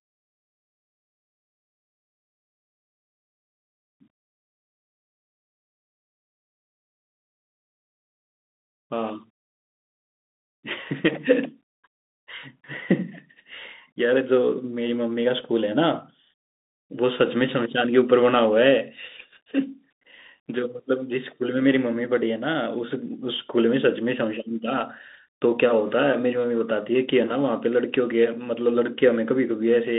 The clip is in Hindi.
हाँ यार जो मेरी मम्मी का स्कूल है ना वो सच में शमशान के ऊपर बना हुआ है जो मतलब जिस स्कूल में मेरी मम्मी पढ़ी है ना उस उस स्कूल में सच में शमशान था तो क्या होता है मेरी मम्मी बताती है कि है ना वहाँ पे लड़कियों के मतलब लड़के हमें कभी कभी ऐसे